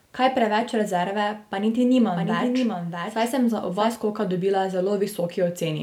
Kaj preveč rezerve pa niti nimam več, saj sem za oba skoka dobila zelo visoki oceni.